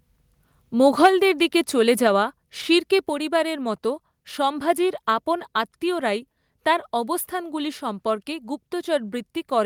মুঘলদের দিকে চলে যাওয়া শিরকে পরিবারের মতো সম্ভাজির আপন আত্মীয়রাই তাঁর অবস্থানগুলি সম্পর্কে গুপ্তচরবৃত্তি করে।